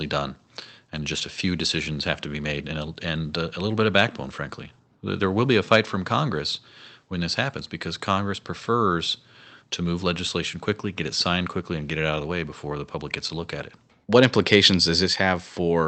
done. And just a few decisions have to be made and a, and a little bit of backbone, frankly. There will be a fight from Congress when this happens because Congress prefers to move legislation quickly, get it signed quickly, and get it out of the way before the public gets a look at it. What implications does this have for